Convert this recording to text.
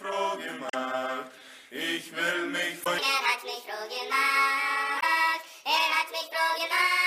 froh gemacht. Ich will mich freuen, er hat mich froh gemacht. Er hat mich froh gemacht